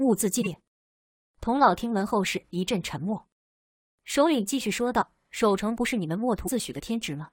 兀自尽裂。童老听闻后是一阵沉默。首领继续说道：“守城不是你们墨徒自诩的天职吗？